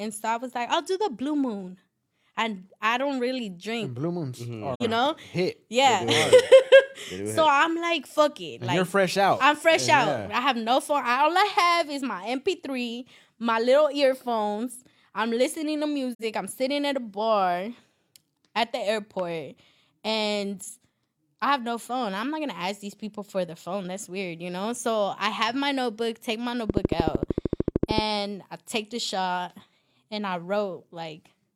And so I was like, I'll do the Blue Moon and I don't really drink. And blue moons, mm-hmm. know, hit. Yeah. so I'm like, fuck it. like, you're fresh out. I'm fresh yeah. out. I have no phone. All I have is my MP3, my little earphones. I'm listening to music. I'm sitting at a bar at the airport, and I have no phone. I'm not gonna ask these people for the phone. That's weird, you know. So I have my notebook. Take my notebook out, and I take the shot, and I wrote like